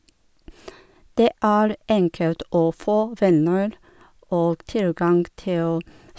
Det er enkelt å få venner og tilgang til